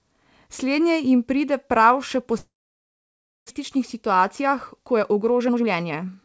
Slednje jim pride prav še kritičnih situacijah, ko je ogroženo življenje.